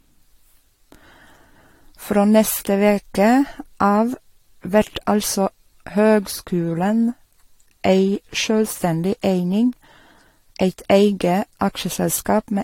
Frå neste veke av vert altså høgskulen ei sjølvstendig eining, eit eige aksjeselskap